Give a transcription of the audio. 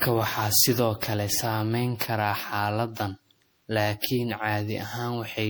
waxaa sidoo kale saameyn kara xaaladdan, laakiin caadi ahaan waxay